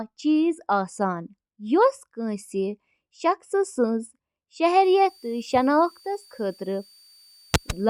چھِ اِکہٕ وٹہٕ کٲم کران تِمَن منٛز چھِ drive train, crank set, bottom